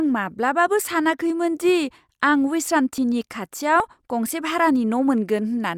आं माब्लाबाबो सानाखैमोन दि आं विश्रानथिनि खाथियाव गंसे भारानि न' मोनगोन होन्नानै।